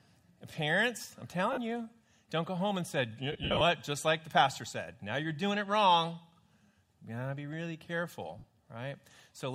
parents, I'm telling you, don't go home and say, You know what? Just like the pastor said, now you're doing it wrong. You gotta be really careful right? So